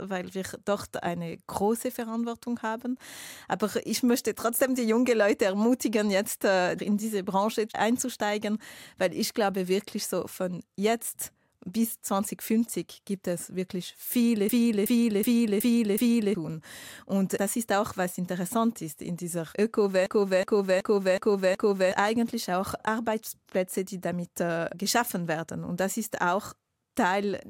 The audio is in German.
weil wir dort eine große Verantwortung haben. Aber ich möchte trotzdem die jungen Leute ermutigen, jetzt äh, in diese Branche einzusteigen, weil ich glaube wirklich so von jetzt bis 2050 gibt es wirklich viele, tun. Und das ist auch, was interessant ist in dieser Ökowende, eigentlich auch Arbeitsplätze, die damit äh, geschaffen werden. Und das ist auch Teil